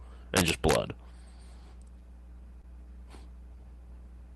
and just blood.